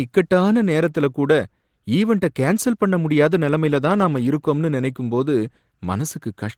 இக்கட்டான நேரத்துல கூட ஈவண்ட்ட கேன்ஸல் பண்ண முடியாத நலமையில தான் நாம இருக்கோம்னு நினைக்கும் போது மனசுக்கு